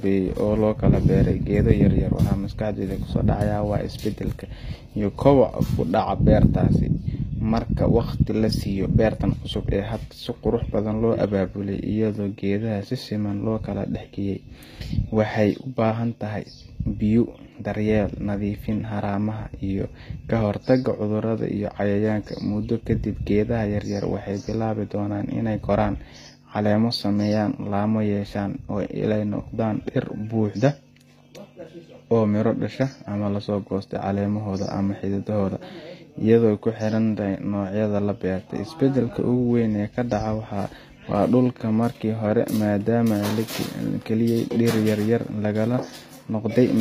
habeeyay oo lagu beeray geedo yaryar, waxa maskaxdayda ku soo dhacaya isbeddelka iyo kobaca ka dhaca beertaas marka waqti la siiyo. Beertan cusub ee hadda si qurux badan loo abaabulay, iyadoo geedaha si siman loo kala dhex dhigay, waxay u baahan tahay biyo, daryeel, nadiifin haramaha, iyo ka hortagga cudurrada iyo cayayaanka. Muddo kadib, geedaha yaryar waxay bilaabi doonaan in ay koraan, caleemo sameeyaan, laamo yeeshaan, ilaa ay noqdaan dhir buuxa oo miro dhasha ama loo goosto caleemahooda ama xididdadooda – iyadoo ku xiran nooca la beertay. Isbeddelka ugu weyn ee dhaca waa in dhulka markii hore madhnaa ama kaliya dhir yaryar lahaa uu noqdo